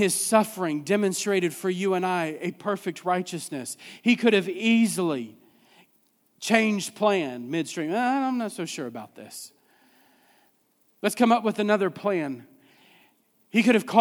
his suffering demonstrated for you and I a perfect righteousness. He could have easily changed plan midstream. Ah, I'm not so sure about this. Let's come up with another plan. He could have